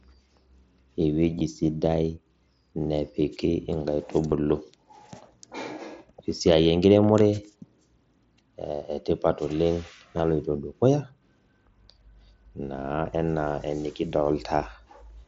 ewueji sidai napiki nkaitubulu esiai enkiremore etipat na naloto dukuya ana enikidolta